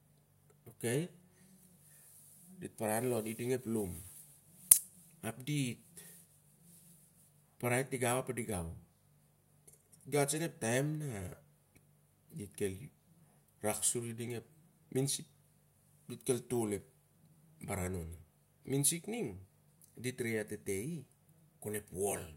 Okay dit parai lon i ding ep lom ap dit parai tingau ap an ding ep lom ap dit parai tingau ap an ding gau. Ep taim na dit ki raksu i ding ep misik ning kon ep wol.